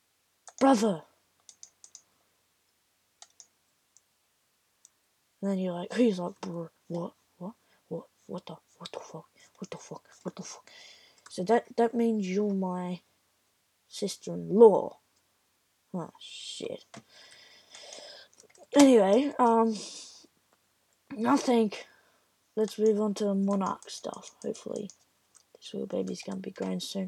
Brother! And then you're like, he's like, bro, what, what, what, what the, what the fuck, what the fuck, what the fuck. So that that means you're my sister-in-law. Oh shit. Anyway, um, I think let's move on to the monarch stuff. Hopefully, this little baby's gonna be grown soon.